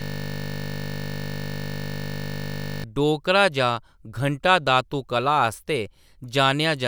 'ढोकरा जां घंटा धातु कला' आस्तै जानेआ